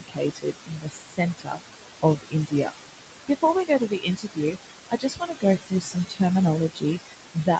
located in the center of India. Before we go to the interview, I just want to go through some terminology that was